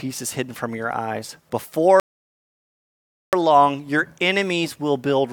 peace is hidden from your eyes. Before long, your enemies will build